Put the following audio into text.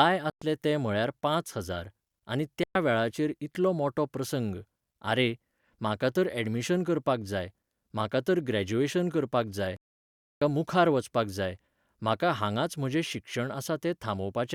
जाय आसले ते म्हळ्यार पांच हजार, आनी त्या वेळाचेर इतलो मोटो प्रसंग, आरे, म्हाका तर ऍडमिशन करपाक जाय, म्हाका तर ग्रॅज्युएशन करपाक जाय, मुखार वचपाक जाय, म्हाका हांगाच म्हजें शिक्षण आसा तें थांबोवपाचें